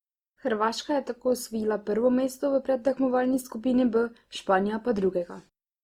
Hrvaška je tako osvojila prvo mesto v predtekmovalni skupini B, Španija pa drugega.